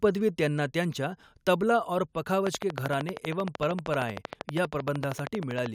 पदवी त्यांना त्यांच्या तबला और पखावज के घराने एवं परम्पराएं या प्रबंधासाठी मिळाली.